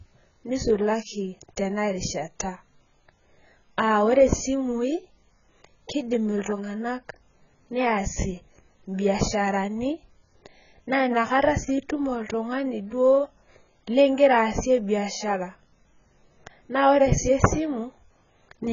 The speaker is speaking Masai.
nisulaki tenarishata aa ore simui kidim iltunganak neasie biasharani nainakata itum oltungani oduo lingira aasie biashara na ore esimu